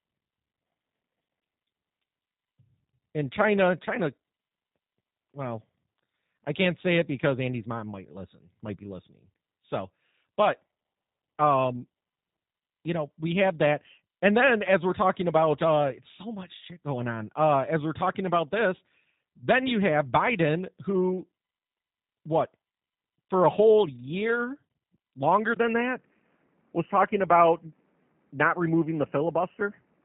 and China, China, well, I can't say it because Andy's mom might listen, might be listening. So, but, um, you know, we have that. And then as we're talking about, uh, it's so much shit going on. Uh, as we're talking about this, then you have Biden who, what, for a whole year, longer than that, was talking about not removing the filibuster,